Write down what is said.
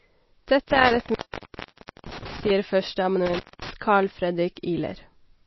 Dette sier 1. amanuensis Carl Fredrik Ihler.